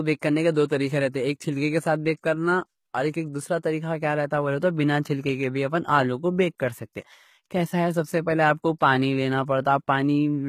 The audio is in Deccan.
بیک کرنے کے دو طریقے رہتے ہیں۔ ایک چھلکے کے ساتھ بیک کرنا، اور ایک دوسرا طریقہ کیا رہتا، بینہ چھلکے کے بھی ہم آلو کو بیک کر سکتے ہیں۔ کیسا ہے، سب سے پہلے آپ کو پانی لینا پڑتا ہے۔ پانی